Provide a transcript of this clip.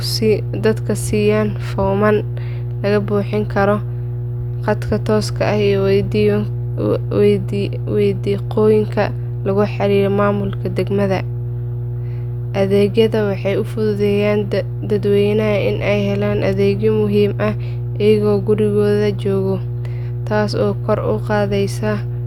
dadka siiyaan foomam laga buuxin karo khadka tooska ah iyo wadiiqooyin lagula xiriiro maamulka degmada. Adeegyadan waxay u fududeeyaan dadweynaha in ay helaan adeegyo muhiim ah iyagoo gurigooda jooga, taas oo kor u qaadaysa